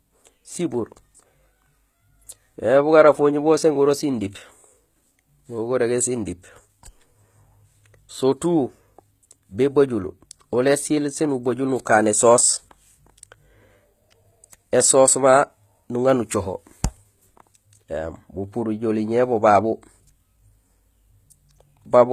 sibuur mais bugara Gogni bugo sin gurok sindiip, bo gurégé sindiip; so tout bébajul, oli ésiil siin ubajul nukaan ésoos, ésoos ma nuŋa nucoho. Ēém bupuruj joli ñé bo babu ban